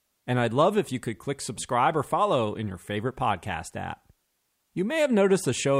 And I'd love if you could click subscribe or follow in your favorite podcast app. You may have noticed the show